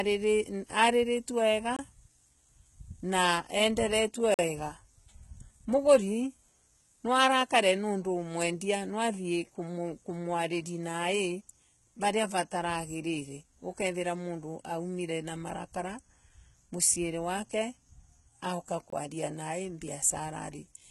ariritwe wegu na enderetwe wega. Muguri niarakwe niundu mwendia niathii kumwariria nai varia vataragirire ukethira mundu aumire na marakara muciiri wake guku kuoria nai mbiasarari.